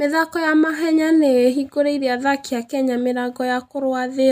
mĩthako ya mahenya nĩ ĩhingũrĩte athaki a Kenya mĩrango ya kũrũa thĩ